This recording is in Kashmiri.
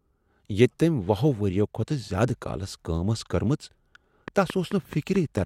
ییٚتہ تٔمۍ وُہ ہو ؤریو کھۄتہٕ زیٛادٕ کالس کٲم ٲس کٔرمٕژ، تس اوٗس نہٕ فکری